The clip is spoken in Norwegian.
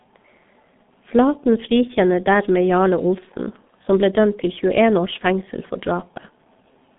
Flaten frikjenner dermed Jarle Olsen, som ble dømt til 21 års fengsel for drapet.